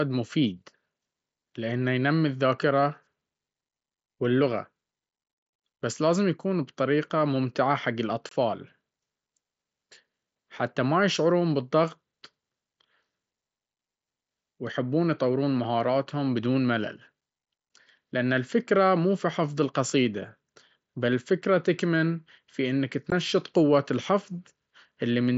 مفيد لأنه ينمي الذاكرة واللغة، بس لازم يكون بطريقة ممتعة حتى الأطفال ما يشعرون بالضغط، ويحبون يطورون مهاراتهم بدون ملل, لأنه الفكرة مو في حفظ القصيدة بل الفكرة تكمن في أنك تنشط قوة الحفظ اللي من